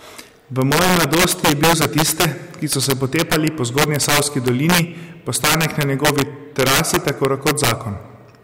V moji mladosti je bil za tiste, ki so se potepali po Zgornjesavski dolini, postanek na njegovi terasi tako rekoč zakon.